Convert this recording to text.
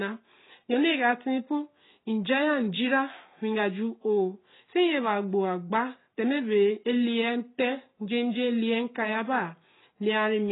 yɔni kati pu. mjaa njira nwi mga ju'o. si nnyɛ naa gbo ra agba tɛmɛ bee liɛ ntɛ njenje bee liɛ nka yabaa nɛɛ yã ri